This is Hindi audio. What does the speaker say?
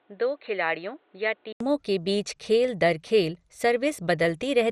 दो खिलाड़ियों या टीमों के बीच खेल दर खेल सर्विस बदलती